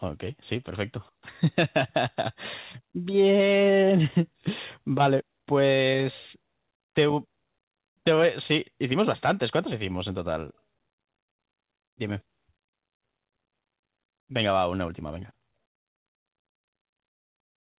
ok, sí, perfecto. Bien. Vale, pues... Te, te, voy- sí, hicimos bastantes. ¿Cuántos hicimos en total? Dime. Venga, va, una última, venga.